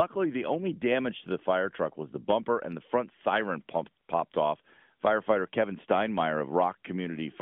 Luckily, the only damage to the fire truck was the bumper and the front siren pump popped off. Firefighter Kevin Steinmeyer of Rock Community